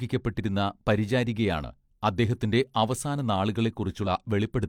നിയോഗിക്കപ്പെട്ടിരുന്ന പരിചാരികയാണ് അദ്ദേഹത്തിന്റെ അവസാന നാളുകളെക്കുറിച്ചുള്ള വെളിപ്പെടുത്തലുകൾ